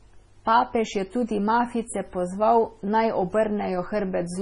Papež je tudi mafijce pozval, naj obrnejo hrbet